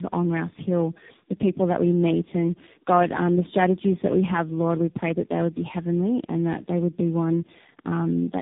on Rouse Hill, the people that we meet, and God, um, the strategies that we have, Lord, we pray that they would be heavenly and that they would be one um, that